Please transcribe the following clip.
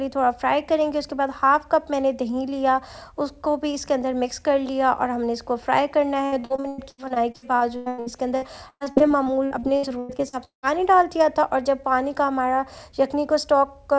लिए थोड़ा फ्राई करेंगे उसके बाद हाफ़ कप मैंने दही लिया उसको भी इसके अंदर मिक्स कर लिया और हमने इसको फ्राई करना है दो मिनट की भुनाई के बाद जो है हमने इसके अंदर हसब मामूल अपनी ज़रूरत के हिसाब से पानी डाल दिया था और जब पानी का हमारा यखनी को स्टॉक